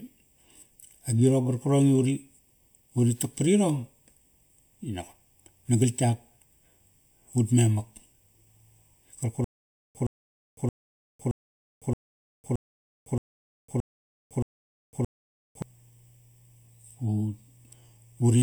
agirong garkarong i uri, uri tak parirong dinop nagal yak, ut memak. Kar karong Vut, vuri